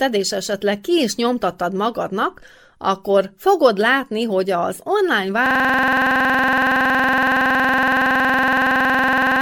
és esetleg ki is nyomtattad magadnak, akkor fogod látni, hogy az online szakaszból